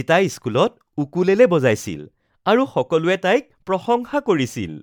তাই স্কুলত উকুলেলে বজাইছিল আৰু সকলোৱে তাইক প্ৰশংসা কৰিছিল